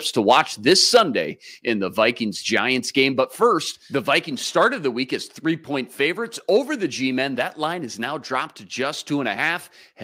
to watch this Sunday in the Vikings Giants game. But first, the Vikings started the week as three point favorites over the G Men. That line is now dropped to just two and a half.